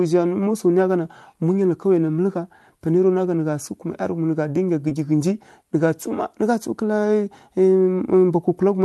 ma swa nuya gha na munyalǝ kawai na mǝlǝ gha panai ya ra nwa gha nǝ gha sǝghǝ kuma ˈyarǝghum nǝ gha dinga gǝggyi ghǝnji, nǝ gha tsǝw mma nǝ gha tsǝw kǝla mbwa kukula ghuma